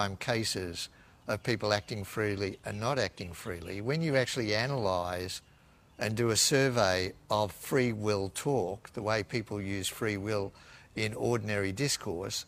cases of people acting freely and not acting freely. When you actually analyse and do a survey of free will talk, the way people use free will in ordinary discourse,